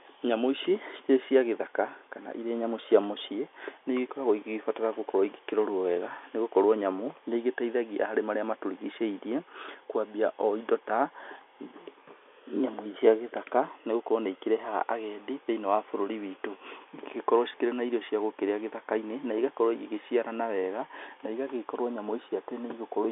Nyamũ ici cirĩ cia gĩthaka kana irĩ nyamũ cia mũciĩ nĩigĩkoragwo ĩgĩbatara gũkorwo ikĩrorwo wega nĩgũkorwo nyamũ nĩigĩteithagia harĩ marĩa matũrigicĩirie kwambia o indo ta nyamũ cia gĩthaka nĩgũkorwo nĩikĩrehaga agendi thĩiniĩ wa bũrũri witũ. Ĩngĩgĩkorwo cikĩrĩ na irio cia gũkĩrĩa gĩthaka-inĩ na ĩgakorwo ĩgĩciarana wega na ĩgagĩkorwo nyamũ ici atĩ niĩgũkorwo